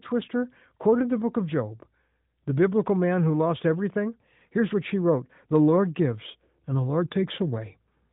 twister quoted the book of Job, the biblical man who lost everything. Here's what she wrote The Lord gives, and the Lord takes away.